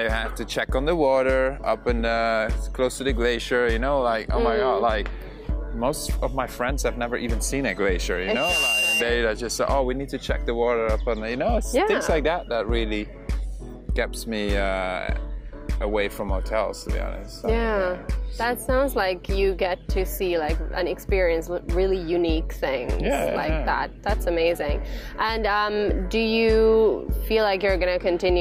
they have to check on the water up in the, close to the glacier, you know, like, oh mm. my God, mm. like most of my friends have never even seen a glacier, you know, exactly. like, and they just say, oh, we need to check the water up, and you know, it's yeah. things like that that really keeps me uh, away from hotels, to be honest. Yeah, that sounds like you get to see like an experience really unique things yeah, like yeah. that. That's amazing. And um, do you feel like you're gonna continue